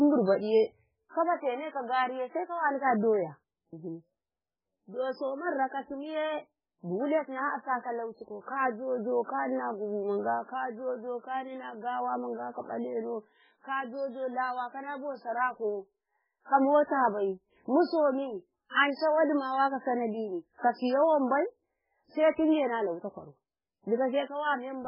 birbaɗiye kafatene ka Ngariye saika walu a doya bosoman raka timmuye bulet na asaka lautuku kajojo ka Nnina gubu ma Nga, kajojo ka Nnina gawa ma Nga kabaleno, kajojo lawaka nabo sarako, ka motabai musomi anca wadima waka sandini kasiyau wanbi sai tingeno a lauta kwaro, dikade kawa men